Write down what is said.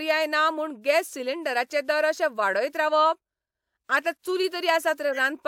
पर्याय ना म्हूण गॅस सिलिंडराचे दर अशे वाडयत रावप? आतां चुली तरी आसात रे रांदपाक?